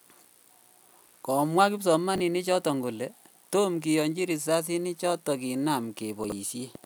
Komwa kipsomaik kole tom kiyanchi rasisinichoton kinam kepoisien .